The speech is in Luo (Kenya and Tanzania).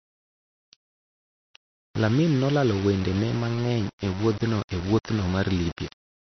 Lamin nolalo wedene mang'eny e wuodhno e wuothno mar Libya: